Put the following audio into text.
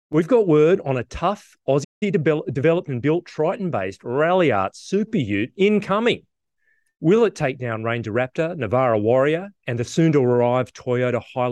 We've got word on a tough Aussie developed and built Triton based Ralliart Super Ute incoming. Will it take down Ranger Raptor, Navara Warrior, and the soon to arrive Toyota